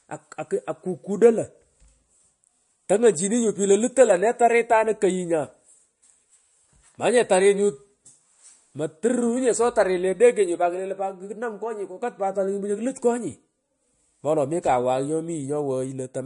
aku akukudo lo kuporu tongonyini nyu pich lo lutoy lone taritanu koyu nya aah knam kung manyu nyu tarit nyu motururu sa tarit le ndege nyu pat tolonyi knam konyi kukata pat tolonyi klut konyi ompowolo mi kawagh nyomi yi nyowohgoy lo